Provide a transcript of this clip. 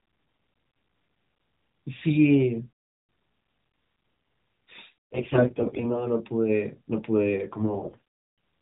Sí, exacto, y no, no pude, no pude como,